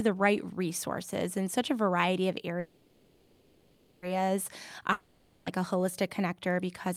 the right resources in such a variety of areas um, like a holistic connector because